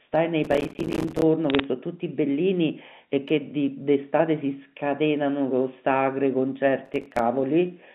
stai nei paesini intorno che sono tutti bellini e che di- d'estate si scatenano con sagre, concerti e cavoli.